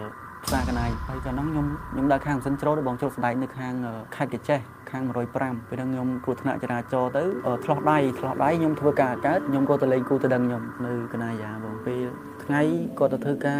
ផ្សារកណាហើយកាលហ្នឹងខ្ញុំខ្ញុំដើរខាងសិនជ្រោតបងជ្រោតស្ដែកនៅខាងខេត្តកញ្ចេះខាង105ពេលហ្នឹងខ្ញុំគ្រោះថ្នាក់ចរាចរណ៍ទៅឆ្លោះដៃឆ្លោះដៃខ្ញុំធ្វើការកើតខ្ញុំក៏ទៅលេងគូតដឹងខ្ញុំនៅកណាយាបងពេល ថ្ងៃគាត់ទៅធ្វើការ